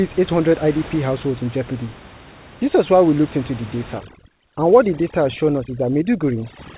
least 800 IDP households in jeopardy. This was why we looked into the data. And what the data has shown us is that Maiduguri, especially